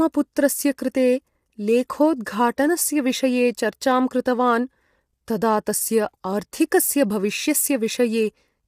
पुत्रस्य कृते लेखोद्घाटनस्य विषये चर्चां कृतवान् तदा तस्य आर्थिकस्य भविष्यस्य विषये